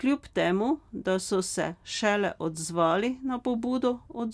Kljub temu, da so se šele odzvali na pobudo od